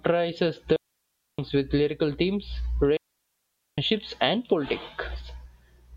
comprises thirteen songs, with lyrical themes ranging relationships and politics.